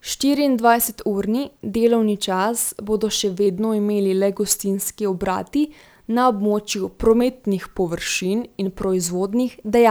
Štiriindvajseturni delovni čas bodo še vedno imeli le gostinski obrati na območju prometnih površin in proizvodnih